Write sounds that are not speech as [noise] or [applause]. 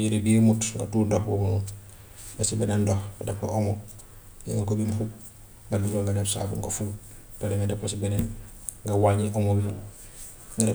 yére day muut nga tuur ndox boobu noonu def si beneen ndox nga def ko omo yëngal ko ba mu xub, nga dugal nga def saabu nga fóot su paree nga def ko si beneen [noise] nga wàññi omo bi nga def